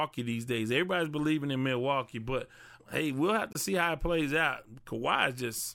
these days. Everybody's believing in Milwaukee, but hey, we'll have to see how it plays out. Kawhi is just